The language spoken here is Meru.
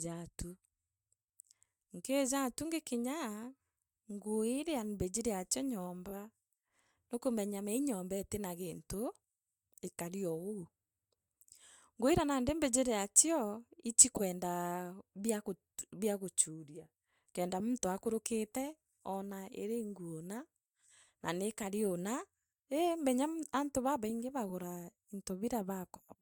ndeejatu nkiijaatu ngikinyaa nguu iria mbijire achio nyomba nukumenya mea ii nyomba itina gintu ikari oo uu nguu iria nandi mbijireachio ichikwenda biagutu biaguchuria kende muntu akurukite oora iria ii nguu naa na niikani uuna ii menya mu antu babaingi baaguna into baako